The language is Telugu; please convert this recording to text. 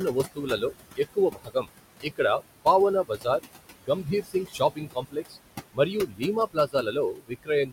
వస్తువులలో ఎక్కువ భాగం ఇక్కడ పాఓనా బజార్, గంభీర్ సింగ్ షాపింగ్ కాంప్లెక్స్ మరియు లీమా ప్లాజాలలో